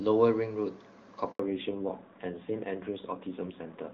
Lower Ring Road Corporation Walk and Saint Andrew's Autism Centre